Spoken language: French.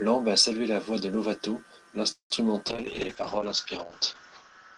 Lamb a salué la voix de Lovato, l'instrumental et les paroles inspirantes.